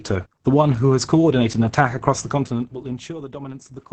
Leto, the one who has coordinated an attack across the continent will ensure the dominance of the core